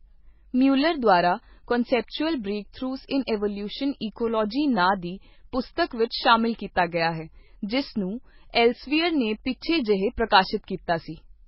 Mueller ਦੁਆਰਾ conceptual breakthroughs in evolution ecology ਨਾਂਅ ਦੀ ਪੁਸਤਕ ਵਿੱਚ ਸ਼ਾਮਲ ਕੀਤਾ ਗਿਆ ਹੈ, ਜਿਸ ਨੂੰ ਐਲਸਵੀਅਰ ਨੇ ਪਿੱਛੇ ਜਿਹੇ ਪ੍ਰਕਾਸ਼ਿਤ ਕੀਤਾ ਹੈ।